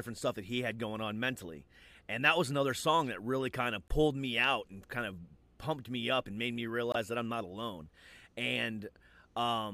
different stuff that he had going on mentally. And that was another song that really kind of pulled me out and kind of pumped me up and made me realize that I'm not alone. And um,